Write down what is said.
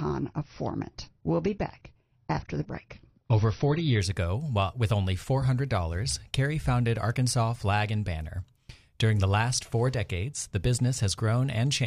Con Formant. We'll be back after the break. Over 40 years ago, with only $400, Carrie founded Arkansas Flag and Banner. During the last four decades, the business has grown and